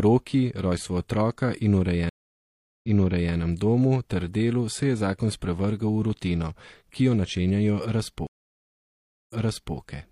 poroki, rojstvu otroka in urejenem domu ter delu se je zakon sprevrgel v rutino, ki jo načenjajo razpoke.